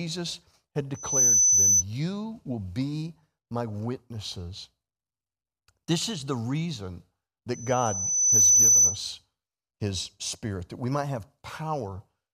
Jesus had declared for them. You will be my witnesses this is the reason that God has given us His Spirit, that we might have power